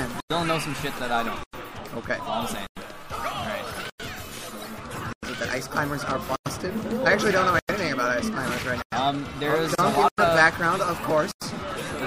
Dylan knows some shit that I don't. Okay. That's all I'm saying. Alright. Is it that ice climbers are busted? I actually don't know anything about ice climbers right now. Um, there's oh, a lot of... background, of course. There's